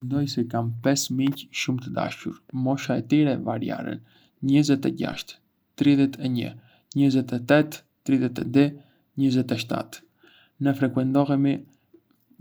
Mendoj se kam pesë miq shumë të dashur. Mosha e tyre variëren: njëzet e gjasht, tridhjet e një, njëzet e tet, tridhjet e di e njëzet e shtat vjet. Ne frekuentojmë